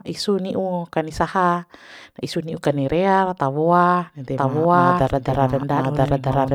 isu ni'u kani saha isu ni'u kani rea ra tawoa ede ma ma dara darah renda doho reni ma londo